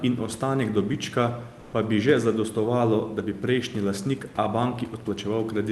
in ostanek dobička, pa bi že zadostovalo, da bi prejšnji lastnik Abanki odplačeval kredit,